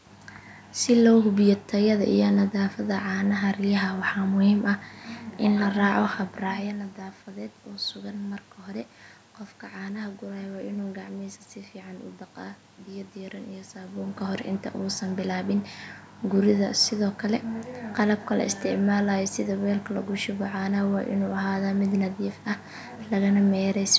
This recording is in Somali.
Si loo hubiyo tayada iyo nadaafadda caanaha riyaha waxaa muhiim ah in la raaco habraacyo nadaafadeed oo sugan marka hore qofka caanaha guraya waa inuu gacmihiisa si fiican u dhaqaa biyo diirran iyo saabuun ka hor inta uusan bilaabin guridda sidoo kale qalabka la isticmaalayo sida weelka lagu shubo caanaha waa inuu ahaadaa mid nadiif ah lagana mayray si